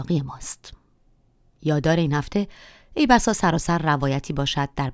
ماست. یادار این هفته ای بسا سراسر روایتی باشد